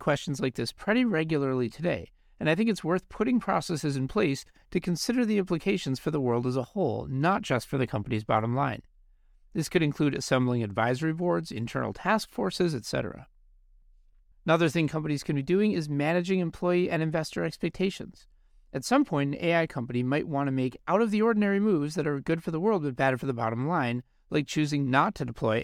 questions like this pretty regularly today, and I think it's worth putting processes in place to consider the implications for the world as a whole, not just for the company's bottom line. This could include assembling advisory boards, internal task forces, etc. Another thing companies can be doing is managing employee and investor expectations. At some point, an AI company might want to make out of the ordinary moves that are good for the world but bad for the bottom line, like choosing not to deploy